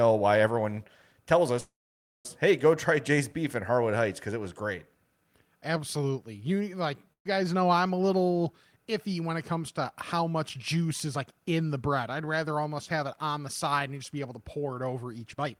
know why everyone tells us, "Hey, go try Jay's Beef in Harwood Heights" because it was great. Absolutely. You like you guys know I'm a little iffy when it comes to how much juice is like in the bread. I'd rather almost have it on the side and just be able to pour it over each bite.